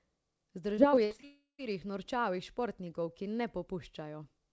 Zdržal je silo štirih norčavih športnikov, ki ne popuščajo.